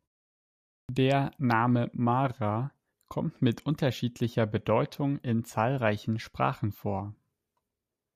Der Name Mara kommt mit unterschiedlicher Bedeutung in zahlreichen Sprachen vor.